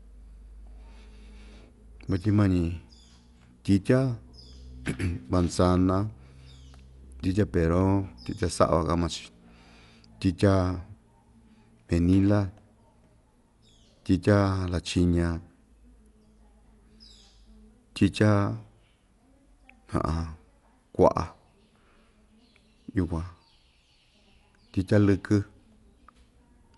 vatyi mañi tyitya manzana tyitya peroon tyitya saꞌva kaꞌan maa‑chi tyitya menila tyitya lachiña tyitya kuaꞌa yukuan tyitya lɨkɨ